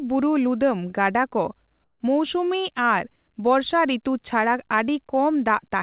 ᱵᱩᱨᱩ ᱞᱩᱫᱟᱢ ᱜᱟᱰᱟ ᱠᱚ ᱢᱳᱣᱥᱩᱢᱤ ᱟᱨ ᱵᱚᱨᱥᱟ ᱨᱤᱛᱩ ᱪᱷᱟᱲᱟ ᱟᱹᱰᱤ ᱠᱚᱢ ᱫᱟᱜᱽ